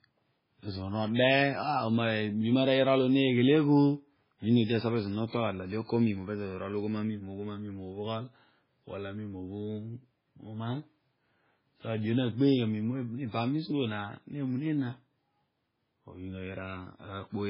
ubhoghol amiim nobho uman so adio bho na gbiiny aniim obho ibam be isugho na, namuneen na kedio oyiin ooy aru akpooy